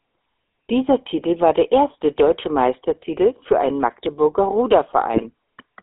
Dieser Titel war der erste Deutsche-Meister-Titel für einen Magdeburger Ruderverein.